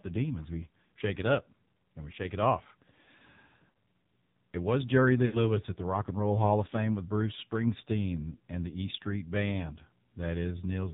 the demons. We shake it up and we shake it off. It was Jerry Lee Lewis at the Rock and Roll Hall of Fame with Bruce Springsteen and the E Street Band. That is Nils